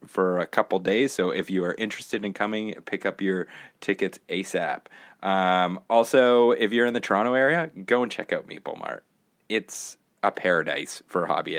for a couple days. So if you are interested in coming, pick up your tickets ASAP. Um, also, if you're in the Toronto area, go and check out Meeple Mart. It's a paradise for hobbyists,